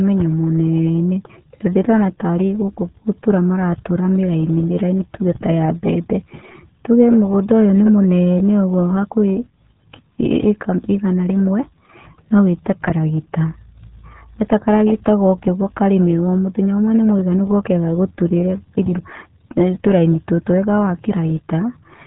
ũmenyo mũnene. Tondũ ndĩrona tarĩ gũkũ gũtura maratura mĩraini, mĩraini tuge ta ya mbembe. Tuge mũgũnda ũyũ nĩ mũnene ũguo hakuhĩ ĩka igana rĩmwe, no wĩte karagita, weta karagita goke ũguo karĩme ona mũthenya ũmwe nĩ mũiganu goke gagũturĩre tũraini tũtũ. Wega wa kĩragita,